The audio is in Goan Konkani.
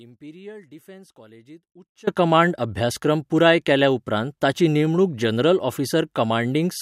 कमांड अभ्यासक्रम पुराय केल्या उपरांत ताची नेमणूक जनरल ऑफिसर कमांडिंग